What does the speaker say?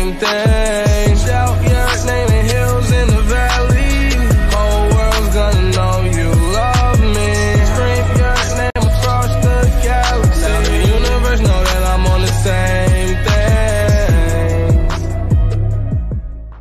thing